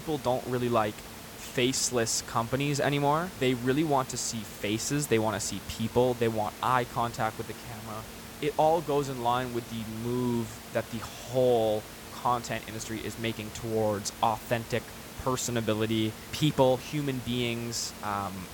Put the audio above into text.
don't really like faceless companies anymore. They really want to see faces, they want to see people, they want eye contact with the camera. It all goes in line with the move that the whole content industry is making towards authentic personability, people, human beings, um,